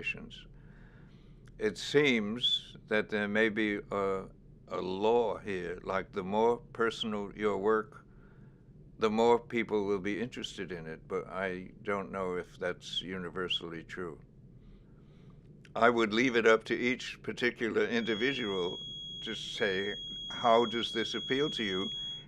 It seems that there may be a, a law here like the more personal your work, the more people will be interested in it, but I don't know if that's universally true. I would leave it up to each particular individual to say, how does this appeal to you?